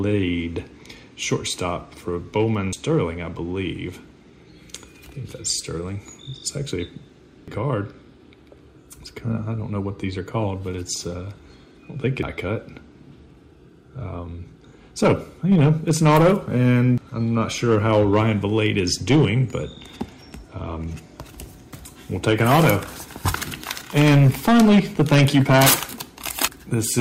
Valade, shortstop for Bowman Sterling, I believe. I think that's Sterling. It's actually a card. It's kind of, I don't know what these are called, but it's, uh, I don't think it's die cut. Um, so, you know, it's an auto, and I'm not sure how Ryan Valade is doing, but um, we'll take an auto. And finally, the thank you pack. This